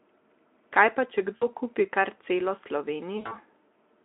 Kaj pa če kdo kupi kar celo Slovenijo?